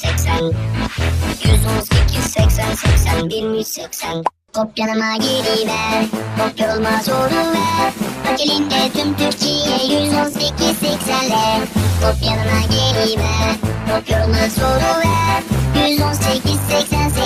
1380 118 80 80 1380 Kop yanıma geliver Kop yorulmaz yolu ver Bak elinde tüm Türkiye 118 80'le Kop yanıma geliver Kop yorulmaz yolu ver 118 80